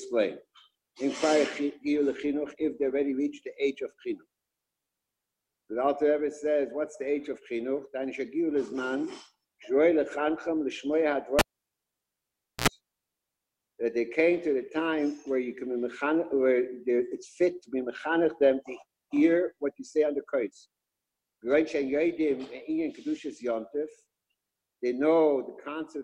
explained inquire if they already reached the age of chinuch. The Alter Rebbe says, what's the age of chinuch? Dann Gil is man. lechanchem That they came to the time where you can be mechanich, where it's fit to be mechanich them to hear what you say on the kois. Great shein yoidim kedushas yontif, they know the concept